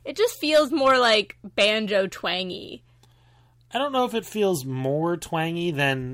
It just feels more like banjo twangy. I don't know if it feels more twangy than